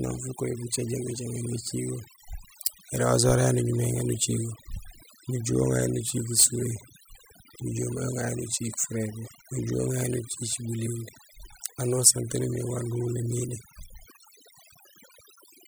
nang fukoyi fucajéén, nucaméén gacigo, é rasoir yayu nuñumé éŋa nucigo; nujuhé uŋa yo nuciik usuwéhi, nujuhé may uŋa yo nuciik furépi, nujuhé nuciik bulili; taan nusaan taan umimé waal uwu nénini.